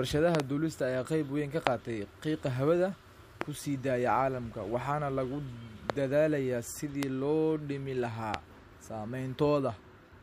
Warshadaha duulista ayaa qayb weyn ka qaata qiiqa hawada ku sii daaya caalamka, waxaana lagu dadaalayaa sidii loo dhimi lahaa saameyntooda.